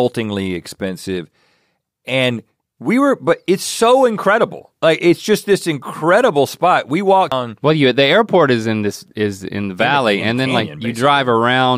insultingly expensive, and we were, but it's so incredible. Like it's just this incredible spot. We walked around. Well, you the airport is in this is in the valley, in the, and then canyon, like you drive around